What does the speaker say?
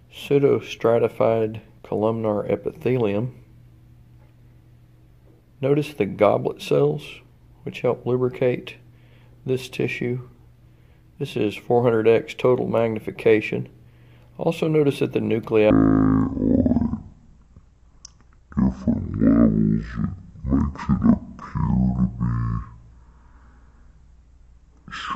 pseudostratified columnar epithelium. Notice the goblet cells, which help lubricate this tissue. This is 400x total magnification. Also notice that the nuclei are at different levels. It makes it appear to be